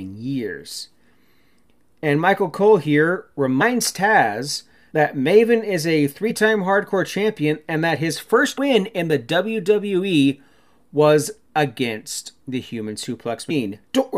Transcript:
years. And Michael Cole here reminds Taz that Maven is a three time hardcore champion and that his first win in the WWE was against the human suplex machine. Don't